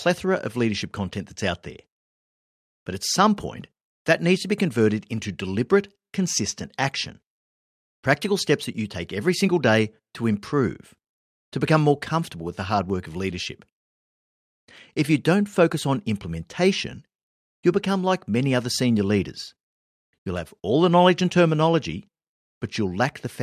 plethora of leadership content that's out there. But at some point, that needs to be converted into deliberate, consistent action. Practical steps that you take every single day to improve, to become more comfortable with the hard work of leadership. If you don't focus on implementation, you'll become like many other senior leaders. You'll have all the knowledge and terminology, but you'll lack the